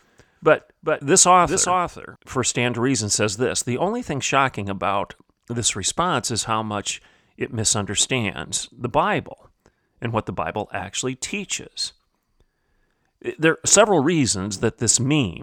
But this author, for stand reason, says this the only thing shocking about this response is how much it misunderstands the Bible and what the Bible actually teaches. There are several reasons that this meme,